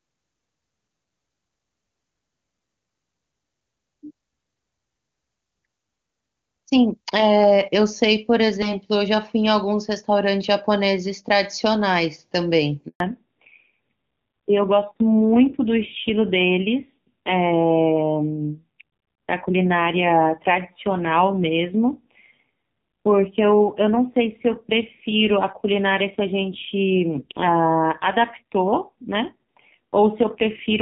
Sim, é, eu sei, por exemplo, eu já fui em alguns restaurantes japoneses tradicionais também, né? E eu gosto muito do estilo deles, é, da culinária tradicional mesmo, porque eu, eu não sei se eu prefiro a culinária que a gente ah, adaptou, né? ou se eu prefiro